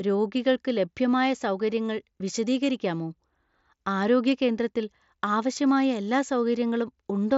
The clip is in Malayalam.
രോഗികൾക്ക് ലഭ്യമായ സൗകര്യങ്ങൾ വിശദീകരിക്കാമോ? ആരോഗ്യ കേന്ദ്രത്തിൽ ആവശ്യമായ എല്ലാ സൗകര്യങ്ങളും ഉണ്ടോ